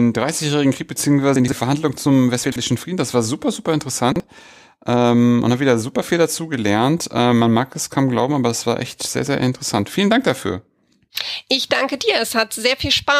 30-jährigen Krieg beziehungsweise in die Verhandlung zum Westfälischen Frieden. Das war super, super interessant. Ähm, und habe wieder super viel dazu gelernt. Äh, man mag es kaum glauben, aber es war echt sehr, sehr interessant. Vielen Dank dafür. Ich danke dir. Es hat sehr viel Spaß